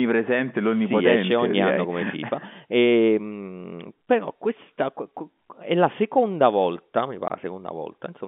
l'onnipresente, l'onnipotente. Sì, esce ogni direi. anno come FIFA. e, ehm, però questa è la seconda volta, mi pare la seconda volta, insomma,